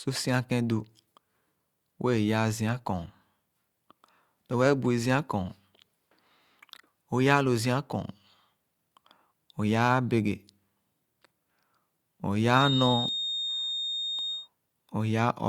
su si-an kẽn du wẽẽ yãã zia kɔɔn, õ-yaa abege, õ-yaa nɔɔ, õ-yàà